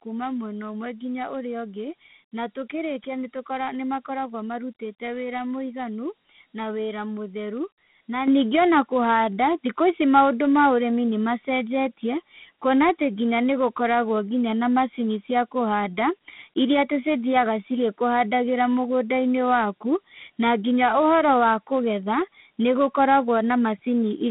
kuma mwena ũmwe nginya ũrĩa ũngĩ , na tũkĩrĩkia nĩtũ nĩmakoragwo marutĩte wĩra mũiganu na wĩra mũtheru, na ningĩ ona kũhanda thikũ ici maũndũ ma ũrĩmi nĩmacenjetie, kuona atĩ nginya nĩgũkoragwo nginya na macini cia kũhanda, iria atĩ cithiaga cigĩkũhandagĩra mũgũnda-inĩ waku , na nginya ũhoro wa kũgetha, nĩgũkoragwo na macini